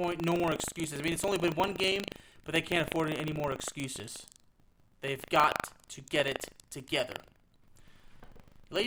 point, no more excuses. I mean, it's only been one game but they can't afford any more excuses. They've got to get it together.